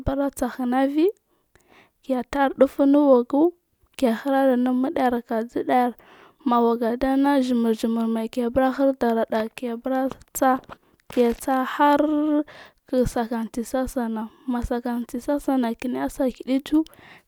kebura sahna ivi ketar dufu unu wagu kehirale anu muɗa ar kadiɗa ar mawaguda na jima jima keburahir daraɗa kebura saa kesaa harr ki saka sisu asai na, saka sisu asaiha ki naisa kidu iju